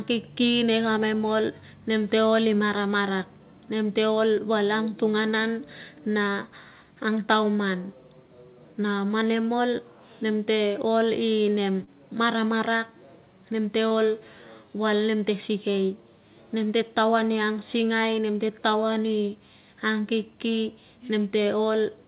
angkiki nei kamem ol, nemte ol i maramarak, nemte ol val angtunganan na angtauman. Na man nem ol, nem te ol i nem, maramarak, nem te ol val nem te sikei, nem te taoa ni angsingai, nem te taoa ni ankiki, nem te ol